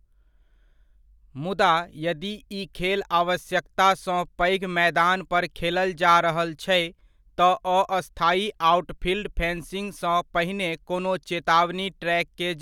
मुदा, यदि ई खेल आवश्यकता सँ पैघ मैदान पर खेलल जा रहल छै, तँ अस्थायी आउटफील्ड फेन्सिङ्ग सँ पहिने कोनो चेतावनी ट्रैक के